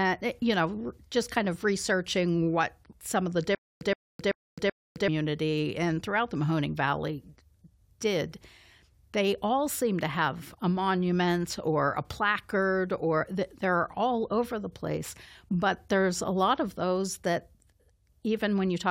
And, eh, you know, just kind of researching what some of the different community and throughout the Mahoning Valley did they all seem to have a monument or a placard or th- they're all over the place but there's a lot of those that even when you talk